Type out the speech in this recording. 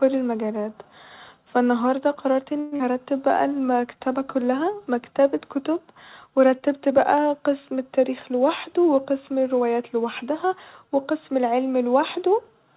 كل المجالات ف النهاردة قررت اني هرتب بقى المكتبة كلها مكتبة كتب ورتبت بقى قسم التاريخ لوحده وقسم الروايات لوحدها و قسم العلم لوحده